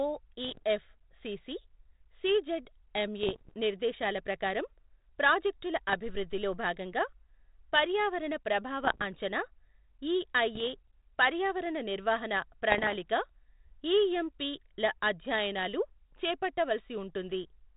MoEF CC, CZMA నిర్దేశాల ప్రకారం ప్రాజెక్టుల అభివృద్ధిలో భాగంగా పర్యావరణ ప్రభావ అంచనా ఇఐఎ, పర్యావరణ నిర్వహణ ప్రణాళిక ఇఎంపి ల అధ్యయనాలు చేపట్టవలసి ఉంటుంది.